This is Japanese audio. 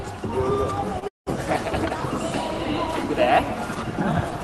くで